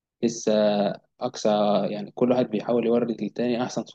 لسه اقصى يعني كل واحد بيحاول يورد للتاني احسن صورة